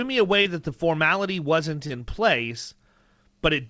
me away that the formality wasn't in place, but it